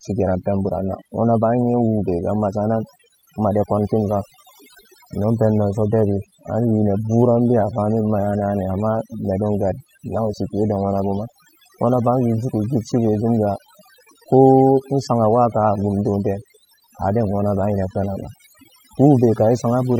naksigeran penburan wona baan nye wu be ga nma saranan nmade konki nno pendon bebi an wi neburan nba famin manya nagane amma nedon ga nyanshike de wonabuma wona baan wi jugu ishi be zumga go ko nsa'a wa, kaan a gumdoon ben kaden wona baani nek sana nan wube ka i sa'abure